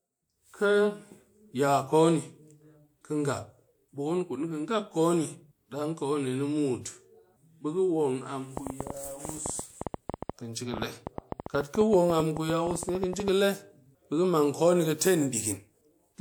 Kɨ ya ko ni, kɨ ngap kɨbukun kuni ngap ko ni dang ko ni muut be ka wong am ku yawus nje ki le kat ki wong am ku yawus nde ki nji le be mang ko ni nje ten dighin